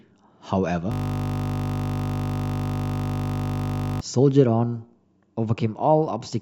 however soldiered on overcame all obstacles